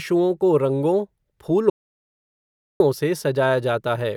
पशुओं को रंगों, फूलों से सजाया जाता है।